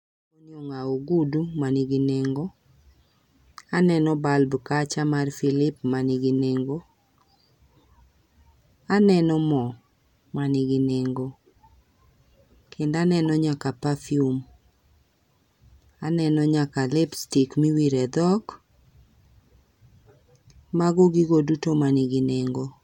jagoni ong'awo ogudu manigi nengo aneno bulb kacha mar silip manigi nengo , aneno moo manigi nengo kendo aneno nyaka perfume, aneno nyaka lipstick miwire dhok. Mago gigo duto manigi nengo